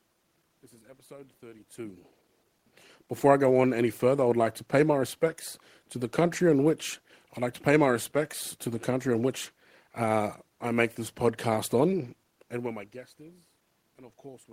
This is episode 32. Before I go on any further, I would like to pay my respects to the country in which I'd like to pay my respects to the country in which uh, I make this podcast on, and where my guest is, and of course where